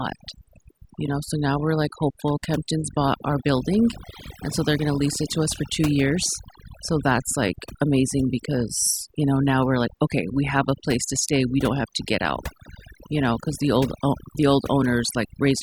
lot you know so now we're like hopeful kempton's bought our building and so they're going to lease it to us for two years so that's like amazing because you know now we're like okay we have a place to stay we don't have to get out you know because the old the old owners like raised